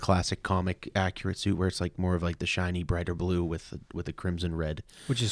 classic comic accurate suit, where it's like more of like the shiny, brighter blue with with the crimson red, which is